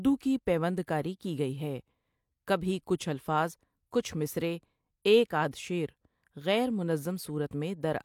اردو کی پیوند کاری کی گئی ہے کبھی کچھ الفاظ، کچھ مصرعے، ایک آدھ شعرغیرمنظم صورت میں در